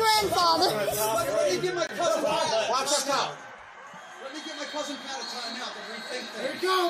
grandfather. Let me get my cousin Pat. Watch us out. Let me get my cousin Pat a timeout to rethink things. Here he comes.